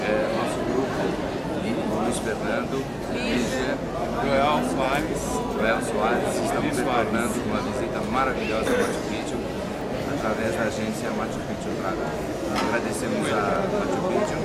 É, nosso grupo, Luiz Fernando, Lígia, Joel Soares, Joel Soares, estamos retornando uma visita maravilhosa a Machu Picchu através da agência Machu Picchu Travel. Agradecemos a Machu Picchu.